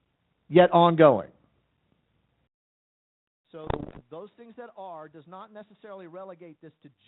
yet ongoing. So the, those things that are does not necessarily relegate this to